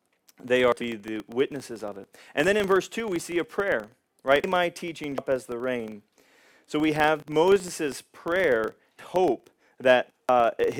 They are be the witnesses of it. And then in verse 2, we see a prayer right? my teaching drop as the rain. So we have Moses' prayer, hope that uh, his